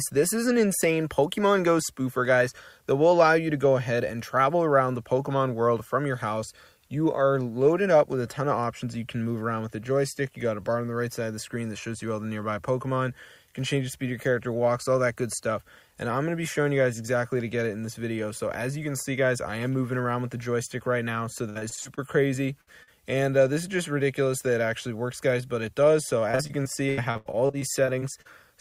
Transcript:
This is an insane Pokemon Go spoofer, guys, that will allow you to go ahead and travel around the Pokemon world from your house. You are loaded up with a ton of options. You can move around with the joystick. You got a bar on the right side of the screen that shows you all the nearby Pokemon. You can change the speed your character walks, all that good stuff. And I'm going to be showing you guys exactly to get it in this video. So as you can see, guys, I am moving around with the joystick right now, so that is super crazy. And uh, this is just ridiculous that it actually works, guys, but it does. So as you can see, I have all these settings.